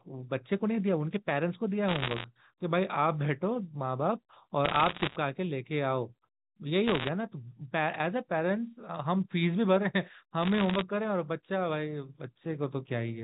वो बच्चे को नहीं दिया उनके पेरेंट्स को दिया है होमवर्क कि भाई आप बैठो माँ बाप और आप चिपका के लेके आओ यही हो गया ना तो एज ए पेरेंट्स हम फीस भी भर रहे हैं हम ही होमवर्क करें और बच्चा भाई बच्चे को तो क्या ही है